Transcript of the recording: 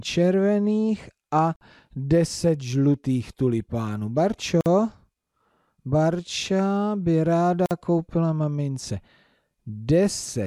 červených a deset žlutých tulipánů. Barčo, Barča by ráda koupila mamince deset